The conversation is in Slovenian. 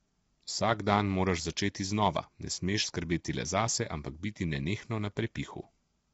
Vsak dan moraš začeti znova, ne smeš skrbeti le zase, ampak biti nenehno na prepihu.